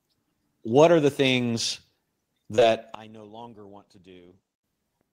what are the things that I no longer want to do